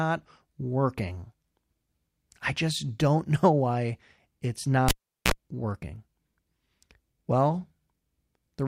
not working. I just don't know why it's not working? Well, the